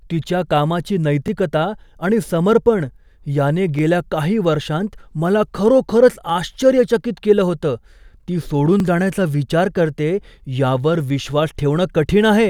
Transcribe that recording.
तिच्या कामाची नैतिकता आणि समर्पण याने गेल्या काही वर्षांत मला खरोखरच आश्चर्यचकित केलं होतं, ती सोडून जाण्याचा विचार करतेय यावर विश्वास ठेवणं कठीण आहे.